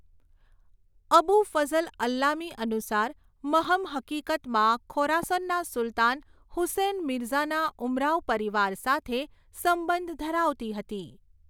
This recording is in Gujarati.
અબુ ફઝ્લ અલ્લામી અનુસાર, મહમ હકીકતમાં ખોરાસનના સુલતાન હુસૈન મિરઝાના ઉમરાવ પરિવાર સાથે સંબંધ ધરાવતી હતી.